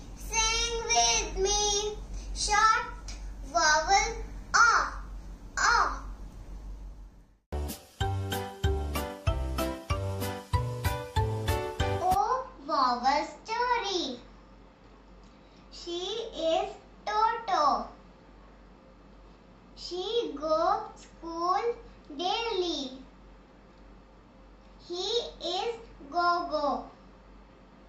Gogo,